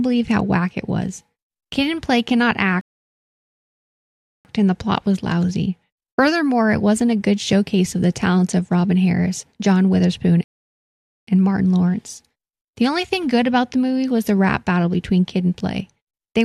believe how whack it was. Kid and Play cannot act, and the plot was lousy. Furthermore, it wasn't a good showcase of the talents of Robin Harris, John Witherspoon, and Martin Lawrence. The only thing good about the movie was the rap battle between Kid and Play. They